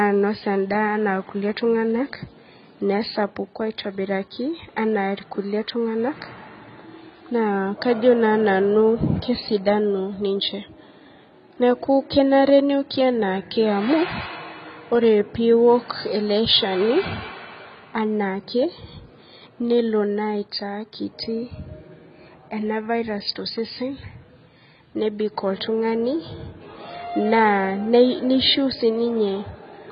ainasa endaa ana irkulie tung'anak nesapuku ana irkulie tung'anak na kajo na nanu kesidanu ninche. neaku kenare neoki anaake amu ore piok eleshani anaake nelobaitaa kiti ena virus tosesen nebik oltung'ani na nishu na sinye